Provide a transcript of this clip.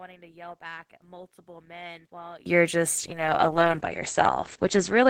wanting to yell back at multiple men while you're just, you know, alone by yourself, which is really